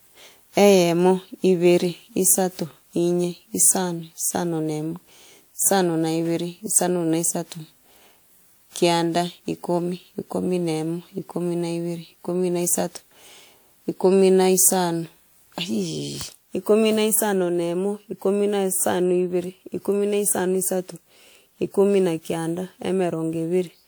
Eyemo ibere isato inye isano isano na emo isano na ibere isano na isato kianda ikomi ikomi na emo ikomi na ibere ikomi na isato ikomi na isano aiiijiiiiiii ikomi na isano na emo ikomi na isano ibere ikomi na isano isato ikomi na kianda emerongo ebere